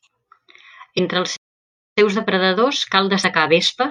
Entre els seus depredadors cal destacar vespes,